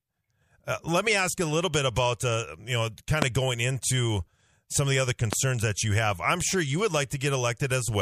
Uh, let me ask a little bit about uh, you know kind of going into some of the other concerns that you have. I'm sure you would like to get elected as